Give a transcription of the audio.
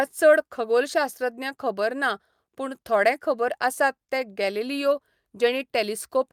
चड खगोलशास्त्रज्ञ खबर ना पूण थोडें खबर आसात ते गॅलिलियो जेणी टॅलिस्कोप